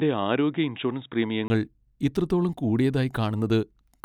ആരോഗ്യ ഇൻഷുറൻസ് പ്രീമിയങ്ങൾ ഇത്രത്തോളം കൂടിയതായി കാണുന്നത്